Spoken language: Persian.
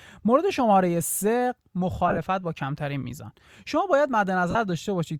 مورد شماره 3 مخالفت با کمترین میزان شما باید مد نظر داشته باشید